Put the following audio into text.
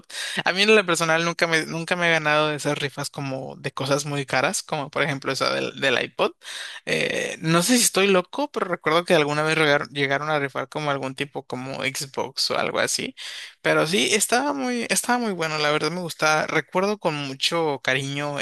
A mí en lo personal nunca me, nunca me he ganado de esas rifas como de cosas muy caras, como por ejemplo esa del, del iPod. Eh, no sé si estoy loco, pero recuerdo que alguna vez regar- llegaron a rifar como algún tipo como Xbox o algo así. Pero sí, estaba muy, estaba muy bueno, la verdad me gustaba. Recuerdo con mucho cariño